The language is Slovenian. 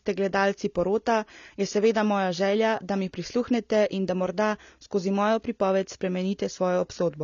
ste gledalci porota, je seveda moja želja, da mi prisluhnete in da morda, skozi mojo pripoved spremenite svojo obsodbo.